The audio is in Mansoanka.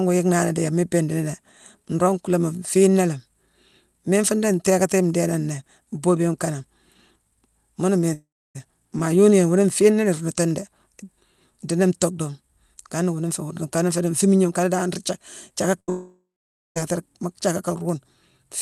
ngoo yicknani dii yama ibiidini déé. Nroog nkuulama nfiina laami. Miine fuune déé, ntéékati ndééname nnéé, boobiyone kaname. Muuna miine Maa yooniyoma, wuune nfiina la ngwiitine déé, idiini ntuuckduma. Nkana nféé wuune nruu-nkana nféé dii nfiimigna nkana dan nruu thiaack- thiacka ka ntéékati déé. Mu thiacka ka ruune